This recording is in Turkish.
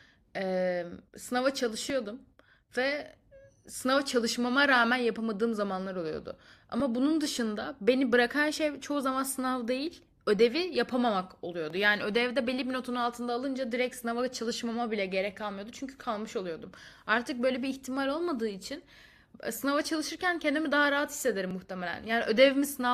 e, sınava çalışıyordum ve sınava çalışmama rağmen yapamadığım zamanlar oluyordu. Ama bunun dışında beni bırakan şey çoğu zaman sınav değil, ödevi yapamamak oluyordu. Yani ödevde belli bir notun altında alınca direkt sınava çalışmama bile gerek kalmıyordu. Çünkü kalmış oluyordum. Artık böyle bir ihtimal olmadığı için e, sınava çalışırken kendimi daha rahat hissederim muhtemelen. Yani ödev mi sınav